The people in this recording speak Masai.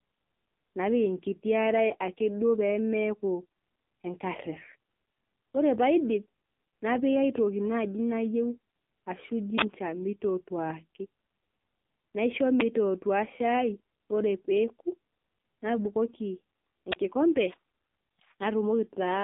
napik enkiti are ake pemeaku enkarer ore paidip napik aitoki nai nayieu ashu[cs[ ginger mitootuaaki naisho motootua shai kre peoku nibukoki enkikombe natumoki taa